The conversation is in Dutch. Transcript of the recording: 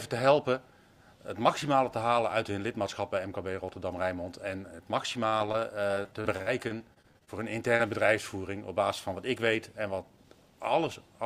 te helpen het maximale te halen uit hun lidmaatschap bij MKB Rotterdam Rijnmond en het maximale eh, te bereiken voor hun interne bedrijfsvoering op basis van wat ik weet en wat alles,